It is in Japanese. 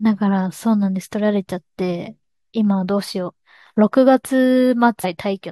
だから、そうなんです。取られちゃって、今どうしよう。6月末い退去